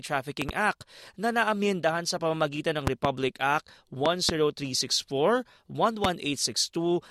Anti-Trafficking Act na naamyendahan sa pamamagitan ng Republic Act 10364, 11862